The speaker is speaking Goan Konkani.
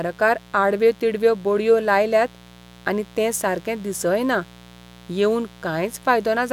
स्मारकार आडव्यो तिडव्यो बडयो लायल्यात आनी तें सारकें दिसय ना, येवून कांयच फायदो